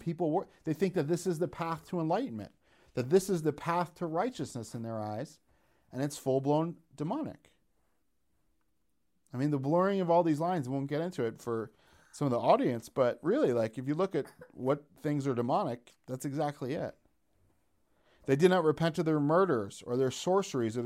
people they think that this is the path to enlightenment, that this is the path to righteousness in their eyes, and it's full blown demonic. I mean, the blurring of all these lines, we won't get into it for some of the audience, but really, like if you look at what things are demonic, that's exactly it. They did not repent of their murders or their sorceries or